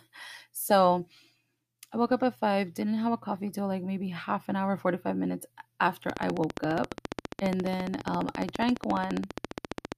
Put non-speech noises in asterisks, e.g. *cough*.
*laughs* so I woke up at five, didn't have a coffee till like maybe half an hour, 45 minutes after I woke up. And then um, I drank one.